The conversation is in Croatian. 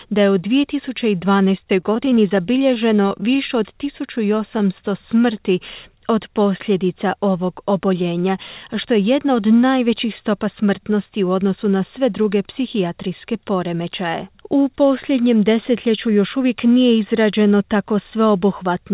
da je u 2012. godini zabilježeno više od 1800 smrti od posljedica ovog oboljenja, što je jedna od najvećih stopa smrtnosti u odnosu na sve druge psihijatrijske poremećaje. U posljednjem desetljeću još uvijek nije izrađeno tako sveobuhvatno